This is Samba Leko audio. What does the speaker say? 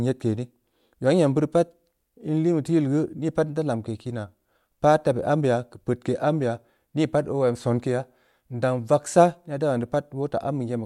nyedke nii, zongha n-em beuri pat, inliin be teu yil geu, man dey pat da lamke kii naa, npah tebeu ambe yaa, peudke ambeya, nii pat oo em sonkeya, ndang vagsaa, ina da yan dii pat, woo taa ambe nyem be